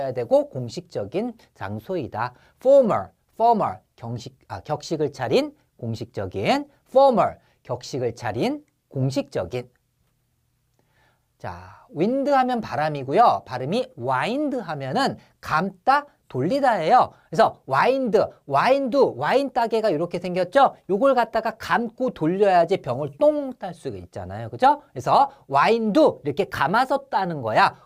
되고 공식적인 장소이다. formal, formal, 경식, 아, 격식을 차린 공식적인 formal, 격식을 차린 공식적인 자, 윈드 하면 바람이고요. 발음이 와인드 하면은 감다, 돌리다예요. 그래서 와인드, 와인두, 와인 따개가 이렇게 생겼죠. 요걸 갖다가 감고 돌려야지 병을 똥 딸 수가 있잖아요. 그죠? 그래서 와인두 이렇게 감아서 따는 거야.